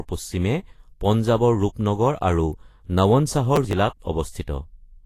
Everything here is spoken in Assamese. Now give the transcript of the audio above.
উত্তৰ-পশ্চিমে, পঞ্জাৱৰ ৰূপনগৰ আৰু নৱনশ্বাহৰ জিলাত অৱস্থিত।